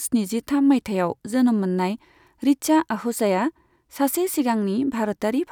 स्निजिथाम मायथाइयाव जोनोम मोननाय ऋचा आहूजाया सासे सिगांनि भारतारि